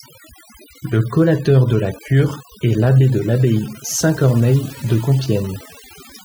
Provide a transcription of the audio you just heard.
Le collateur de la cure est l'abbé de l'abbaye Saint-Corneille de Compiègne.